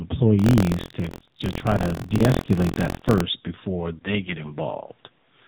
employees to, to try to de-escalate that first before they get involved.